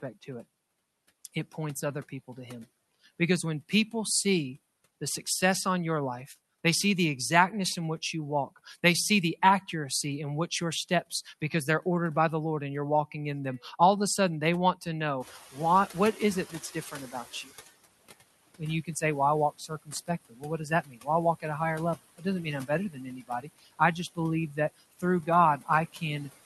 to it it points other people to Him. Because when people see the success on your life, they see the exactness in which you walk. They see the accuracy in which your steps, because they're ordered by the Lord and you're walking in them. All of a sudden, they want to know what, what is it that's different about you? when you can say, Well, I walk circumspectly. Well, what does that mean? Well, I walk at a higher level. It doesn't mean I'm better than anybody. I just believe that through God, I can